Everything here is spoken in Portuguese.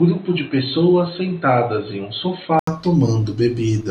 grupo de pessoas sentadas em um sofá tomando bebidas.